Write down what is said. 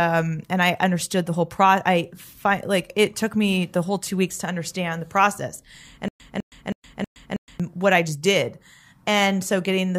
um, and I understood the whole pro. I fi- like it took me the whole two weeks to understand the process and what I just did, and so getting